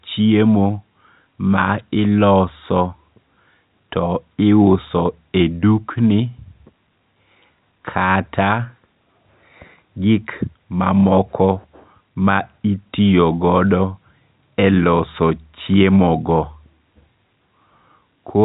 chiemo ma iloso to iuse e dukni kata gik mamoko ma itiyogodo e loso chiemogo,